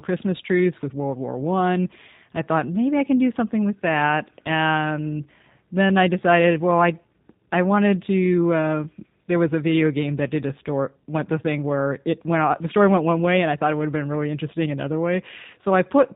Christmas truce with World War One. I. I thought maybe I can do something with that, and then I decided, well, I I wanted to. Uh, there was a video game that did a store went the thing where it went the story went one way and I thought it would have been really interesting another way. So I put